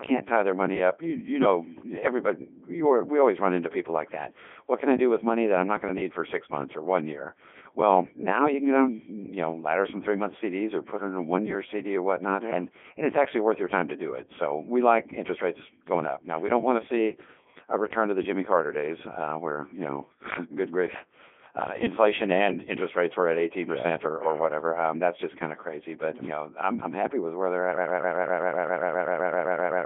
can't tie their money up. You, you know, everybody, we always run into people like that. What can I do with money that I'm not going to need for six months or one year? Well, now you can go down, you know, ladder some three-month CDs or put in a one-year CD or whatnot, yeah. and and it's actually worth your time to do it. So we like interest rates going up. Now we don't want to see a return to the Jimmy Carter days, uh, where you know, good grief, uh, inflation and interest rates were at 18% yeah, or, or whatever. Um, that's just kind of crazy. But, yeah. you know, I'm, I'm happy with where they're at